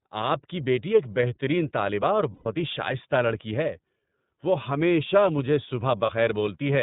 آپ کی بیٹی ایک بہترین طالبہ اور بہت ہی شائستہ لڑکی ہے۔ وہ ہمیشہ مجھے صبح بخیر بولتی ہے۔